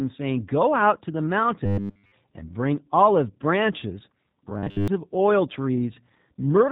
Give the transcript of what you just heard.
saying, Go out to the mountain and bring olive branches, branches of oil trees, myrtle